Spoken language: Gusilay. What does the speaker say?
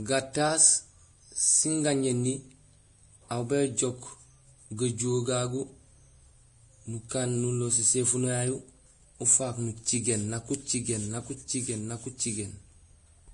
Gataas sén gañéni aw béjook gajuwo gagu nukaan nuloos éséfuno yayu ufaak nucigéén nak ucigéén, nak ucigéén, nak ucigéén.